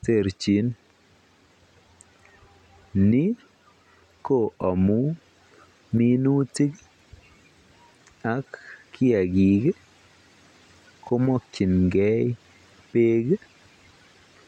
terterchin, nii ko amun minutik ak kiakik komokyinge beek